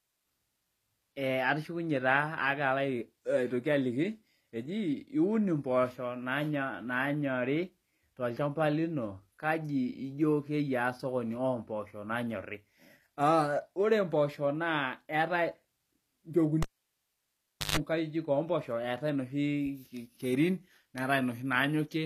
Ee atushukunge alotu aliki iim impoosho tolchamba lino kaja ino keyia olchamba lombpoosho nanyori ore mpoosho na eetae mbekui nkajijik ompoosno eetae noshi pekui neetae nanyokie